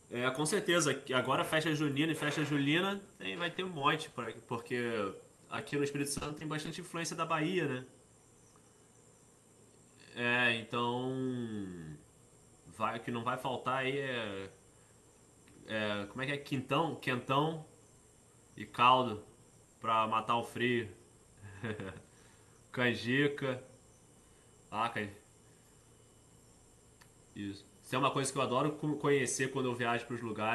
É, com certeza, que agora festa junina e festa julina tem, vai ter um monte, pra, porque aqui no Espírito Santo tem bastante influência da Bahia, né? É, então. Vai, o que não vai faltar aí é, é. Como é que é? Quintão, quentão e caldo pra matar o frio. Canjica. Ah, can- isso. Isso é uma coisa que eu adoro conhecer quando eu viajo pros lugares